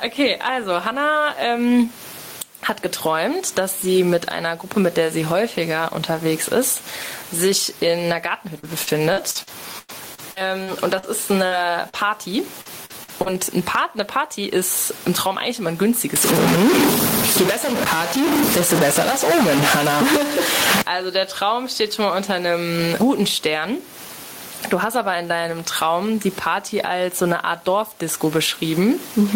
Okay, also Hanna ähm, hat geträumt, dass sie mit einer Gruppe, mit der sie häufiger unterwegs ist, sich in einer Gartenhütte befindet. Ähm, und das ist eine Party. Und ein Part, eine Party ist im Traum eigentlich immer ein günstiges Omen. Je besser die Party, desto besser das Omen, Hannah. also der Traum steht schon mal unter einem guten Stern. Du hast aber in deinem Traum die Party als so eine Art Dorfdisco beschrieben. Mhm.